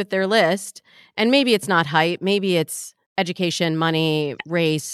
with their list, and maybe it's not height, maybe it's education, money, race,